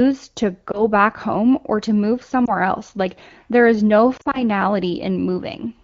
to go back home or to move somewhere else. Like, there is no finality in moving.